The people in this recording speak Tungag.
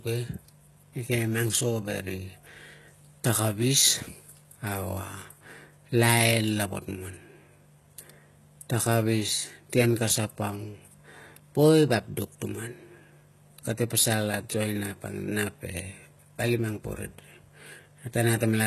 esuge ikem angso veri takavis, au a lain lava tuman. Takavis, tienkasapang, poi vap duk tuman. Kate pasal a join up ang ve vali poe rede. Na tan ang atamela